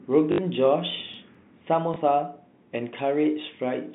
Rogan Josh Samosa and Karaage Fried